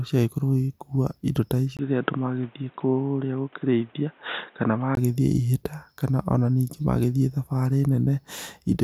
ciagĩkoragwo igĩkua indo ta ici rĩrĩa andũ magĩthiĩ kũrĩa gũkĩrĩithia, kana magĩthiĩ ihĩta kana o na ningĩ magĩthiĩ thabarĩ nene. Indo